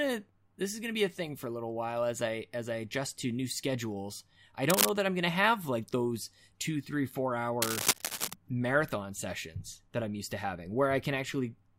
gonna this is gonna be a thing for a little while as I as I adjust to new schedules. I don't know that I'm gonna have like those two, three, four hour marathon sessions that I'm used to having, where I can actually